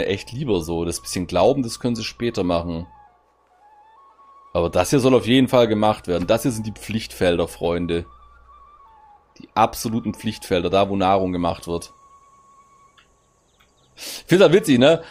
echt lieber so. Das bisschen Glauben, das können sie später machen. Aber das hier soll auf jeden Fall gemacht werden. Das hier sind die Pflichtfelder, Freunde. Die absoluten Pflichtfelder, da wo Nahrung gemacht wird. Ich finde das halt witzig, ne?